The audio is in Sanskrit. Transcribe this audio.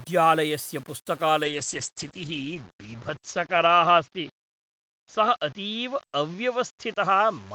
विद्यालयस्य पुस्तकालयस्य स्थितिः बिभत्सकरा अस्ति; सः अतीव अव्यवस्थितः